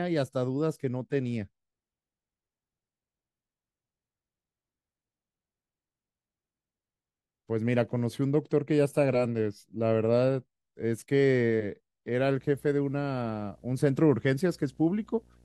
y hasta dudas que no tenía. Pues mira, conocí un doctor que ya está grande. es- La verdad es que era el jefe de una, un centro de urgencias que es público,